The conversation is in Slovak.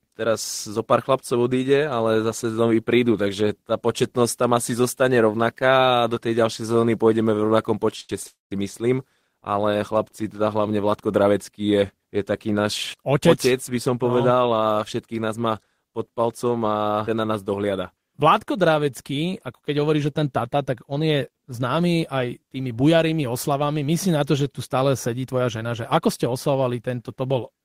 Teraz zo pár chlapcov odíde, ale zase znovu prídu, takže tá početnosť tam asi zostane rovnaká a do tej ďalšej sezóny pôjdeme v rovnakom počte si myslím, ale chlapci, teda hlavne Vladko Dravecký je, je taký náš otec. otec, by som no. povedal no. a všetkých nás má pod palcom a ten na nás dohliada. Vládko Dravecký, ako keď hovorí, že ten tata, tak on je známy aj tými bujarými oslavami. Myslím na to, že tu stále sedí tvoja žena, že ako ste oslavovali tento, to bol